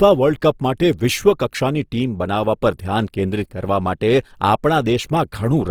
world cup માટે વિશ્વ કક્ષાની ટીમ બનાવવા પર ધ્યાન કેન્દ્રિત કરવા માટે આપણા દેશમાં ઘણું